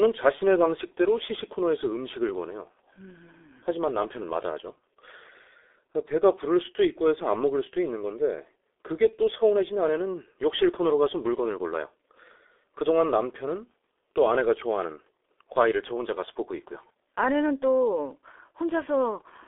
자신의 방식대로 시식 코너에서 음식을 권해요. 음. 하지만 남편은 마다하죠. 배가 부를 수도 있고 해서 안 먹을 수도 있는 건데 그게 또 서운해진 아내는 욕실 코너로 가서 물건을 골라요. 그동안 남편은 또 아내가 좋아하는 과일을 저 혼자 가서 보고 있고요. 아내는 또 혼자서